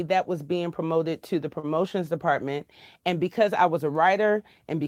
that was being promoted to the promotions department. And because I was a writer and